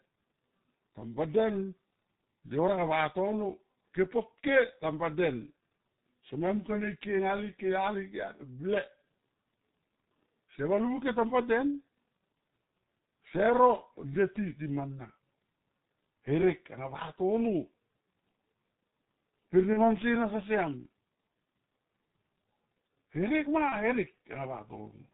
tam ba den nde horek a vatono ke po ke tamba den soma imung kone ke nga li ke yali ble se valivu ke tam ba den se ro nde ti, ti mana herek anga vatono per ne mam sie na sasiam herek ma herek anga vatono